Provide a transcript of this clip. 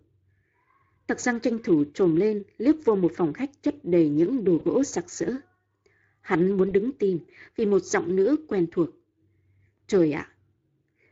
Tặc răng tranh thủ trồm lên, liếc vô một phòng khách chất đầy những đồ gỗ sặc sỡ. Hắn muốn đứng tìm vì một giọng nữ quen thuộc. Trời ạ! À,